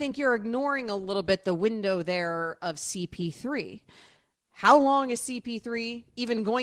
think you're ignoring a little bit the window there of CP3. How long is CP3 even going